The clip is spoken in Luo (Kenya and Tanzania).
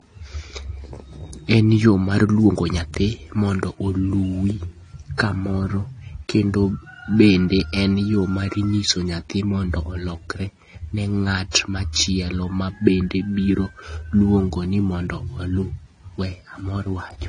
En yo mar luongo nyathi mondo oluwi kamoro, kendo bende en yo mar nyiso nyathi mondo olokre ne ng'at machielo, ma bende biro luonge ni mondo oluwe, Armor wacho.